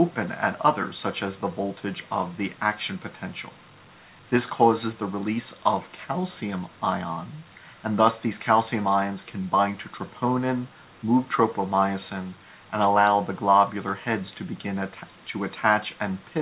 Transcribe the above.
open at others, such as the voltage of the action potential. This causes the release of calcium ions, and thus these calcium ions can bind to troponin, move tropomyosin, and allow the globular heads to begin to attach and